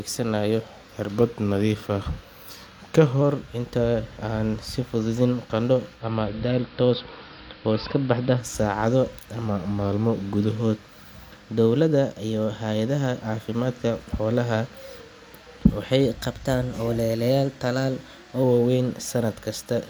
adegsanayo cirbad nadiifah kahor intaa aan sifudin qando ama dal tos oo iskabaxda sacado ama malmo gudahod dawlada iyo hayada cafimadka xolaha waxet qabta oo leleyan talal oo wa weyn sanad kasta